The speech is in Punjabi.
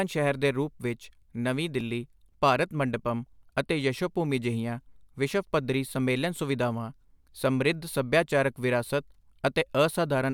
ਸ਼ਹਿਰ ਦੇ ਰੂਪ ਵਿੱਚ ਨਵੀਂ ਦਿੱਲੀ, ਭਾਰਤ ਮੰਡਪਮ ਅਤੇ ਯਸ਼ੋਭੂਮੀ ਜਿਹੀਆਂ ਵਿਸ਼ਵ ਪੱਧਰੀ ਸੰਮੇਲਨ ਸੁਵਿਧਾਵਾਂ, ਸਮ੍ਰਿੱਧ ਸਭਿਆਚਾਰਕ ਵਿਰਾਸਤ ਅਤੇ ਅਸਧਾਰਨ